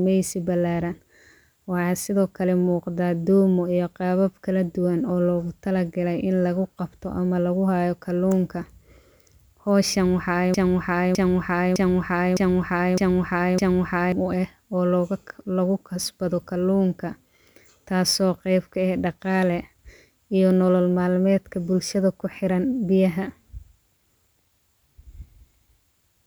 kalumesi balaran waxaa sithokale muqdo domo iyo qabab kala duwan oo logu talagale in lagu qabto ama lagu hayo kalinka howshan waxee u eh oo lugu kasbado kalunka tasi oo qeb kaeh daqale iyo nolol malmeedka bulshaada kuxiran biyaha.